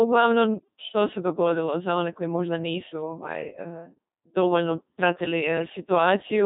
uglavnom, što se dogodilo za one koji možda nisu ovaj, eh, dovoljno pratili eh, situaciju,